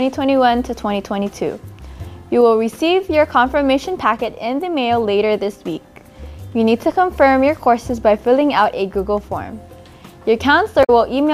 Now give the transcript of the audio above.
2021 to 2022. You will receive your confirmation packet in the mail later this week. You need to confirm your courses by filling out a Google form. Your counselor will email